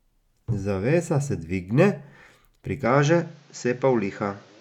Zavesa se dvigne, prikaže se pavliha.